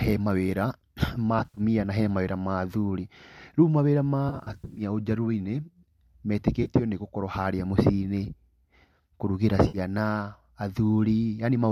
he mawĩra ma atumia na he mawĩra ma athuri. Rĩu mawĩra ma atumia njaruo-inĩ metĩkĩtio nĩ gũkorwo harĩa mũciĩ-inĩ, kũrugĩra ciana athuri yani